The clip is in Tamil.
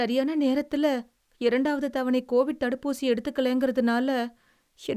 சரியான நேரத்தில இரண்டாவது தவணை கோவிட் தடுப்பூசி எடுத்துக்கலைன்றதுனால